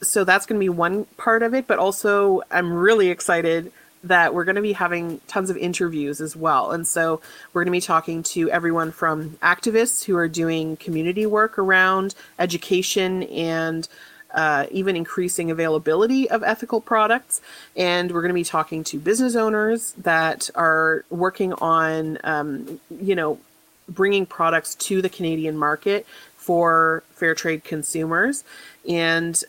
so that's going to be one part of it but also i'm really excited that we're going to be having tons of interviews as well. And so we're going to be talking to everyone from activists who are doing community work around education and uh, even increasing availability of ethical products. And we're going to be talking to business owners that are working on, um, you know, bringing products to the Canadian market for fair trade consumers. And